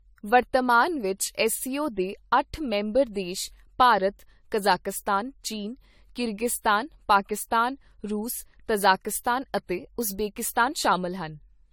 ਵਰਤਮਾਨ ਵਿੱਚ ਐੱਸਸੀਓ ਦੇ ਅੱਠ ਮੈਂਬਰ ਦੇਸ਼ ਭਾਰਤ, ਕਜ਼ਾਕਿਸਤਾਨ, ਚੀਨ, ਕੀਰਗਿਸਤਾਨ, ਪਾਕਿਸਤਾਨ, ਰੂਸ, ਤਜ਼ਾਕਿਸਤਾਨ, ਅਤੇ ਉਜ਼ਬੇਕਿਸਤਾਨ ਸ਼ਾਮਲ ਹਨ।